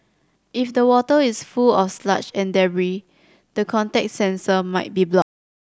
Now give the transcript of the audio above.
if the water is full of sludge and the contact sensor might be blocked